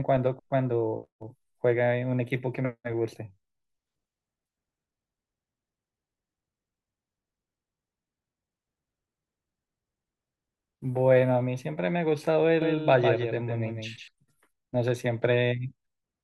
cuando cuando juega un equipo que me me guste. Bueno, a mí siempre me ha gustado el Bayern de Múnich. No sé, siempre,